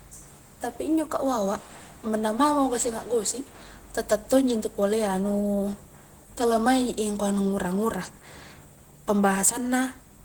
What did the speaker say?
tapi injo ka wawa manna mamo gasing a gosip tetta tojji ntu pole iya nu tala mai i ngkua nu ngura-ngura, pembahasanna